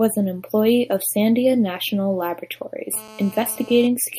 was an employee of Sandia National Laboratories, investigating